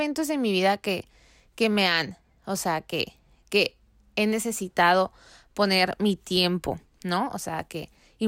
eventos en mi vida que, que me han, o sea, que, que he necesitado poner mi tiempo, ¿no? O sea, que